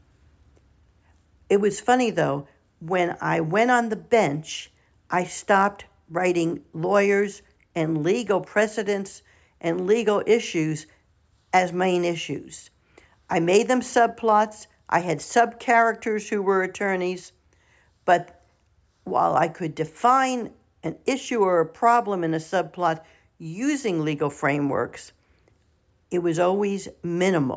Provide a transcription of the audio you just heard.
It was funny though, when I went on the bench, I stopped writing lawyers and legal precedents and legal issues as main issues. I made them subplots. I had sub characters who were attorneys. But while I could define an issue or a problem in a subplot using legal frameworks, it was always minimal.